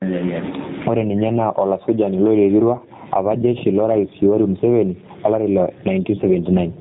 Ore ninye naa olasujani loloiterua apa jeshi lorais Yoweri Museveni olari le 1979.